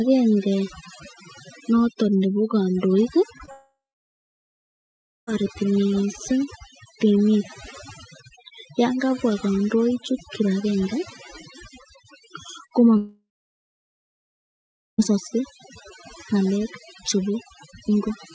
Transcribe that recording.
kibange noton nebo kondoik iih kotoreti mising temiik yan kabwaa kandoik chu kipagenge, komomiten nesosoe ngaleek chebo ingo,